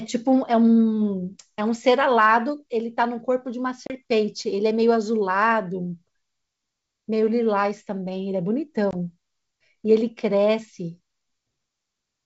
tipo um, é um, é um ser alado, ele tá no corpo de uma serpente. Ele é meio azulado, meio lilás também, ele é bonitão. E ele cresce.